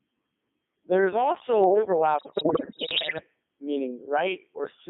There is also overlap with the word "dan" meaning "wright or